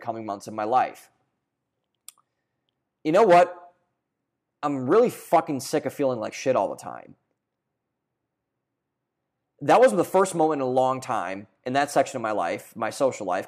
coming months of my life. You know what? I'm really fucking sick of feeling like shit all the time. That was the first moment in a long time in that section of my life, my social life,